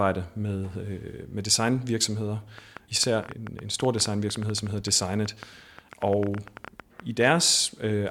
med, øh, med designvirksomheder. Især en, en stor designvirksomhed, som hedder Designet. Og i deres øh,